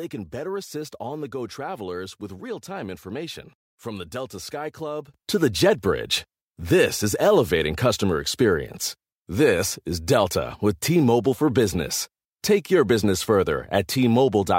they can better assist on the go travelers with real time information. From the Delta Sky Club to the Jet Bridge, this is elevating customer experience. This is Delta with T Mobile for Business. Take your business further at T-Mobile.com